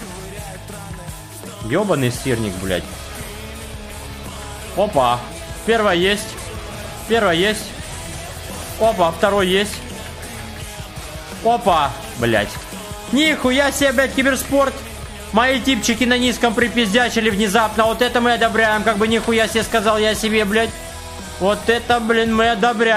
Ебаный сырник, блять. Опа, первая есть, первая есть. Опа, второй есть. Опа, блять. Нихуя себе, блядь, киберспорт. Мои типчики на низком припиздячили внезапно. Вот это мы одобряем. Как бы нихуя себе сказал я себе, блядь. Вот это, блин, мы одобряем.